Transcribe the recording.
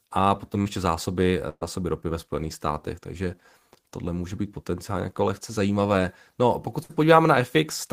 a potom ještě zásoby, zásoby ropy ve Spojených státech, takže tohle může být potenciálně jako lehce zajímavé. No, pokud se podíváme na FX,